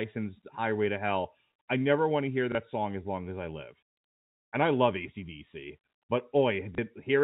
licensed Highway to Hell. I never want to hear that song as long as I live. And I love ACDC, but oi, did hearing